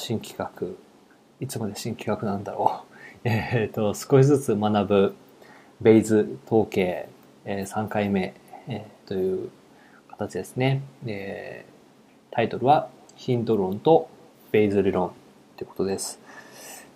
新企画、いつまで新企画なんだろう。えーと、少しずつ学ぶベイズ統計、えー、3回目、えー、という形ですね、えー、タイトルはヒント論とベイズ理論ということです